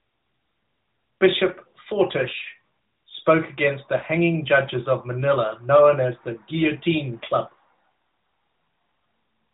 Bishop Fortich spoke against the hanging judges of Manila known as the Guillotine Club.